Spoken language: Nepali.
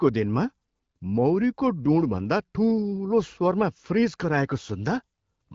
दिनमा मौरीको ढुँडभन्दा ठुलो स्वरमा फ्रिज कराएको सुन्दा